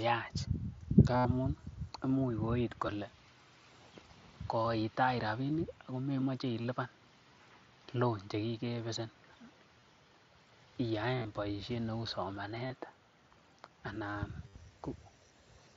koyach ngamun imuch koit kole koitach rabinik ago memoche ilipan loan che kigebesen iyaen boisiet neu somanet anan ko